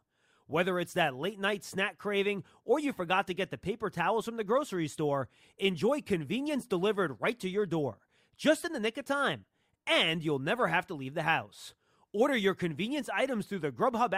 Whether it's that late night snack craving or you forgot to get the paper towels from the grocery store, enjoy convenience delivered right to your door, just in the nick of time, and you'll never have to leave the house. Order your convenience items through the Grubhub